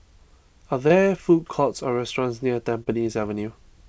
are there food courts or restaurants near Tampines Avenue